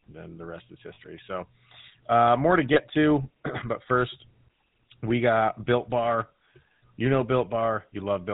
then the rest is history. So, uh, more to get to, but first, we got Built Bar. You know Built Bar, you love